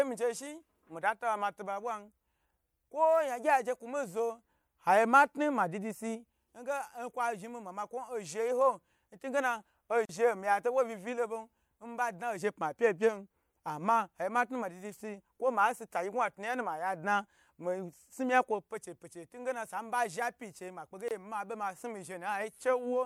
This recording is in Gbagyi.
miche shin mito taba mato ba bwan kwa yan gyi aje kwu mi zo agye mi tnu madidi sni nge kwa zhni mi nmamakwo nzha ntingene ozhe omiya to wu vivi lo bo miba dna ozhe pma pye pyen ama agye ma knu maji je si kwo ma si tagyi gwa tu yan nu maya dna miyi si miyan kwo pye chu pye che ntungena sa nba zhe pyi che ma kpe ge nma be mi snu mi zhe nu nha yi chewo.